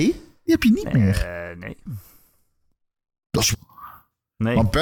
die heb je niet meer. Uh, nee. Dat is Nee. Maar